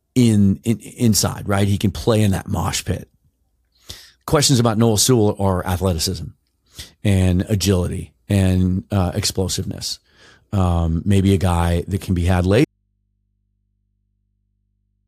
in, in inside, right? He can play in that mosh pit. Questions about Noel Sewell are athleticism and agility and uh, explosiveness. Um, maybe a guy that can be had later